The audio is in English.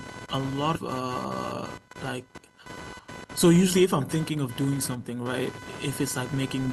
a lot uh like so usually if I'm thinking of doing something, right, if it's like making